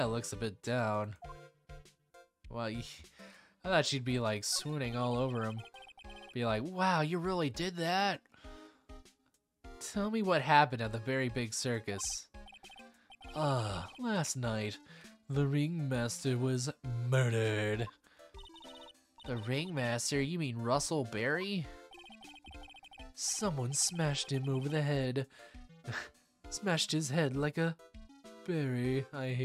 looks a bit down. Well, I thought she'd be like swooning all over him. Be like, wow, you really did that? Tell me what happened at the very big circus. Ah, uh, last night, the ringmaster was murdered. The ringmaster? You mean Russell Berry? Someone smashed him over the head. smashed his head like a berry, I